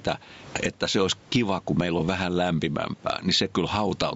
että se olisi kiva, kun meillä on vähän lämpimämpää, niin se kyllä hautautuu